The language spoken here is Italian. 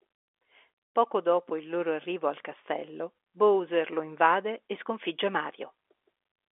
Poco dopo il loro arrivo al castello, Bowser lo invade e sconfigge Mario.